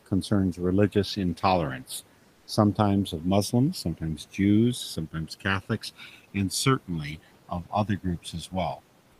concerns religious intolerance, sometimes of Muslims, sometimes Jews, sometimes Catholics, and certainly of other groups as well.